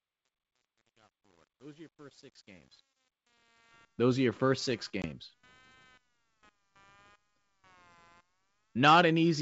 to Tennessee, and then you got Florida. Those are your first six games. Those are your first six games. Not an easy